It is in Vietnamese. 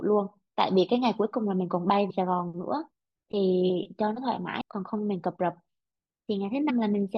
luôn tại vì cái ngày cuối cùng là mình còn bay Sài Gòn nữa thì cho nó thoải mái còn không mình cập rập thì ngày thứ năm là mình